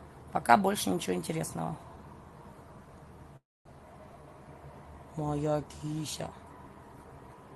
Пока больше ничего интересного. Моя кися.